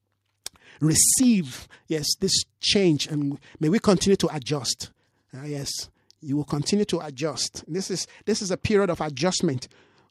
receive, yes, this change. And may we continue to adjust. Uh, yes, you will continue to adjust. This is this is a period of adjustment